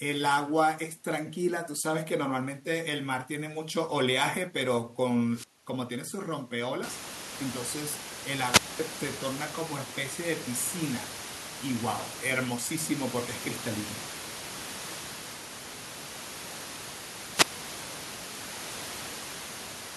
el agua es tranquila. Tú sabes que normalmente el mar tiene mucho oleaje, pero con, como tiene sus rompeolas, entonces el agua se, se torna como especie de piscina. Y wow, hermosísimo porque es cristalina.